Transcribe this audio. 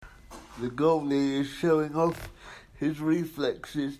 The goalie is showing off his reflexes